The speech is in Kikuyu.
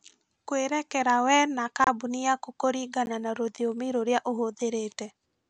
kwerekera wee na kambuni yaku kũringana na rũthiomi rũrĩa ũhũthĩrĩte.